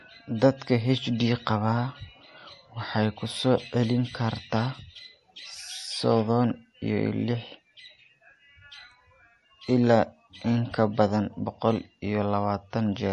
Dadka HD qaba, waxay ku soo celin kartaa sodhon iyo liix ilaa in ka badan boqol iyo lawatan jeer.